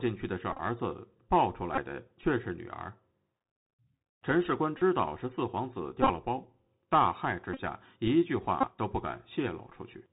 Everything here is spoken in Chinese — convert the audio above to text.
进去的是儿子，抱出来的却是女儿。陈世倌知道是四皇子掉了包，大骇之下，一句话都不敢泄露出去。